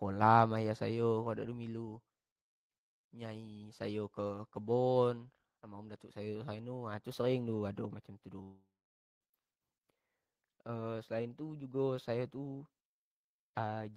kolam ayah sayo ko dak ado milu nyai sayo ke kebun ngomong datuk sayo tu sering selain tu jugo sayo tu